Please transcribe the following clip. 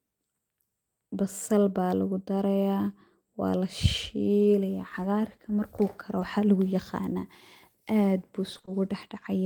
basal aya lugudaraya walashilaya. Cagarku marku karo waxa luguyaqana aad ayu iskugudhexdacaya